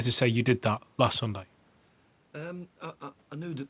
to say you did that last Sunday. Um, I, I, knew that